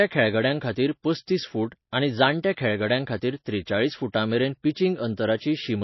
खेळगड्यांखातीर पस्तीस फूट आनी जाण्ट्या खेळगड्यांखातीर त्रेचाळीस फुटांमेरेन पिचिंग अंतराची